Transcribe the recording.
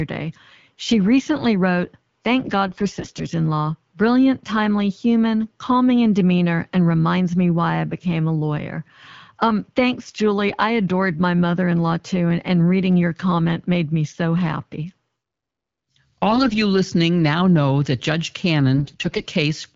She recently wrote, Thank God for sisters in law. Brilliant, timely, human, calming in demeanor, and reminds me why I became a lawyer. Um, thanks, Julie. I adored my mother in law too, and, and reading your comment made me so happy. All of you listening now know that Judge Cannon took a case